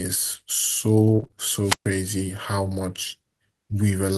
is so so crazy how much we rely